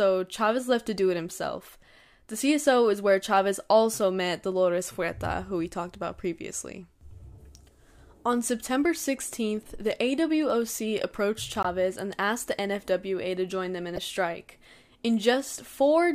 so Chavez left to do it himself. The CSO is where Chavez also met Dolores Huerta, who we talked about previously. On September 16th, the AWOC approached Chavez and asked the NFWA to join them in a strike. In just four